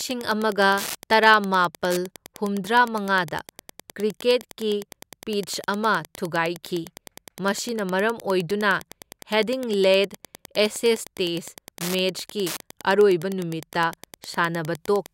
ꯂꯤꯁꯤꯡ ꯑꯃꯒ ꯇꯔꯥꯃꯥꯄꯜ ꯍꯨꯝꯗ꯭ꯔꯥ ꯃꯉꯥꯗ ꯀ꯭ꯔꯤꯀꯦꯠꯀꯤ ꯄꯤꯠꯆ ꯑꯃ ꯊꯨꯒꯥꯢꯈꯤ, ꯃꯁꯤꯅ ꯃꯔꯝ ꯑꯣꯏꯗꯨꯅ ꯍꯦꯗꯤꯡꯂꯦꯗ ꯑꯦꯁꯦꯁ ꯇꯦꯁꯇ ꯃꯦꯆꯀꯤ ꯑꯔꯣꯏꯕ ꯅꯨꯃꯤꯠꯇ ꯁꯥꯟꯅꯕ ꯇꯣꯛꯈꯤ꯫